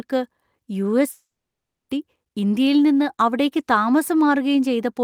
യു.എസ്.ൽ കിട്ടി ഇന്ത്യയിൽ നിന്ന് അവിടേക്ക് താമസം മാറുകയും ചെയ്തപ്പോൾ